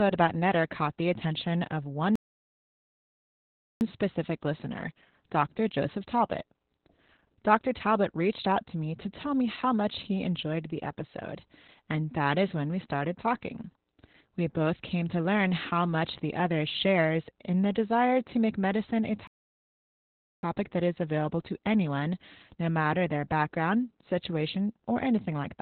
about Netter caught the attention of one specific listener, Dr. Joseph Talbot. Dr. Talbot reached out to me to tell me how much he enjoyed the episode, and that is when we started talking. We both came to learn how much the other shares in the desire to make medicine a topic that is available to anyone, no matter their background, situation, or anything like